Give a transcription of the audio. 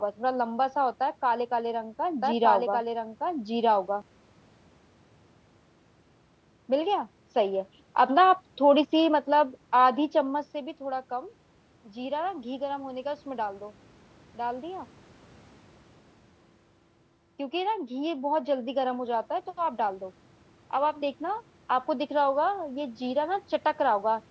थोड़ा लंबा सा होता है काले काले रंग का जीरा होगा मिल गया सही है अब ना आप थोड़ी सी मतलब आधी चम्मच से भी थोड़ा कम जीरा ना घी गर्म होने का उसमें डाल दो डाल दिया क्योंकि ना घी बहुत जल्दी गर्म हो जाता है तो आप डाल दो अब आप देखना आपको दिख रहा होगा ये जीरा ना चटक रहा होगा